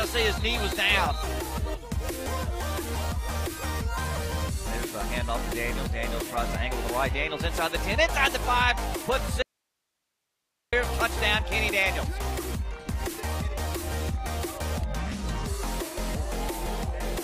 to say his knee was down. There's a handoff to Daniels. Daniels tries to angle to the right. Daniels inside the 10, inside the 5. Put 6 Touchdown, Kenny Daniels.